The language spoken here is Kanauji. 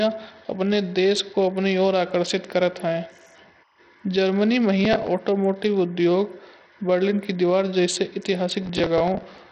अपने देश को अपने और आकर्षित करता है। जर्मनी मईया ऑटोमोटिव उद्योग वरना की दीवार। जैसे ऐतिहासिक जगहें